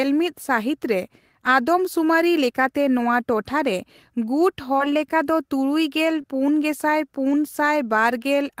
ᱜᱮᱞᱢᱤᱛ ᱥᱟᱹᱦᱤᱛ ᱨᱮ ᱟᱫᱚᱢ ᱥᱩᱢᱟᱨᱤ ᱞᱮᱠᱟᱛᱮ ᱱᱚᱣᱟ ᱴᱚᱴᱷᱟ ᱨᱮ ᱜᱩᱴ ᱦᱚᱲᱞᱮᱠᱷᱟ ᱫᱚ ᱛᱩᱨᱩᱭ ᱜᱮᱞ ᱯᱩᱱ ᱜᱮᱥᱟᱭ ᱯᱩᱱ ᱥᱟᱭ ᱵᱟᱨ ᱜᱮᱞ